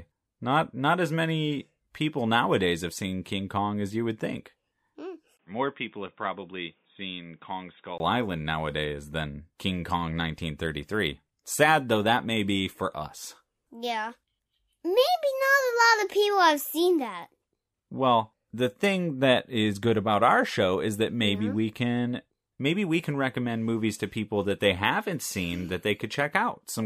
Not not as many people nowadays have seen King Kong as you would think. Mm. More people have probably seen Kong Skull Island nowadays than King Kong 1933. Sad though that may be for us. Yeah. Maybe not a lot of people have seen that. Well, the thing that is good about our show is that maybe mm-hmm. we can maybe we can recommend movies to people that they haven't seen that they could check out. Some